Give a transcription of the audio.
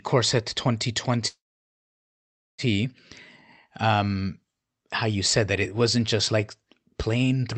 Core Set 2020, um, how you said that it wasn't just like plain three